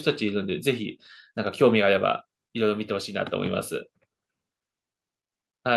人たちいるんで、ぜひ、なんか興味があれば、いろいろ見てほしいなと思います。は